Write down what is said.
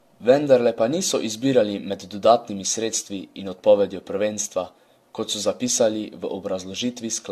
Vendarle pa niso izbirali med dodatnimi sredstvi in odpovedjo prvenstva, kot so zapisali v obrazložitvi